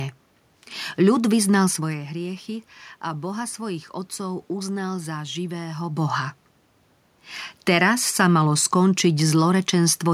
Ľud vyznal svoje hriechy a Boha svojich otcov uznal za živého Boha. Teraz sa malo skončiť zlorečenstvo